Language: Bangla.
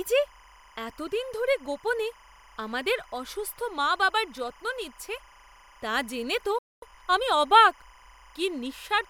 যে এতদিন ধরে গোপনে আমাদের অসুস্থ মা বাবার যত্ন নিচ্ছে তা জেনে তো আমি অবাক! কি নিঃস্বার্থ